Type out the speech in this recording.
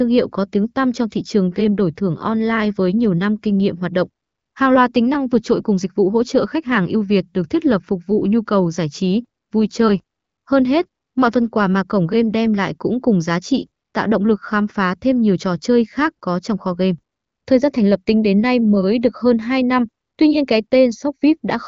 thương hiệu có tiếng tăm trong thị trường game đổi thưởng online với nhiều năm kinh nghiệm hoạt động. Hàng loạt tính năng vượt trội cùng dịch vụ hỗ trợ khách hàng ưu việt được thiết lập phục vụ nhu cầu giải trí, vui chơi. Hơn hết, mọi phần quà mà cổng game đem lại cũng cùng giá trị, tạo động lực khám phá thêm nhiều trò chơi khác có trong kho game. Thời gian thành lập tính đến nay mới được hơn 2 năm, Tuy nhiên cái tên Shop VIP đã